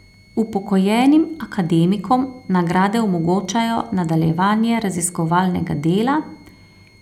Upokojenim akademikom nagrade omogočajo nadaljevanje raziskovalnega dela,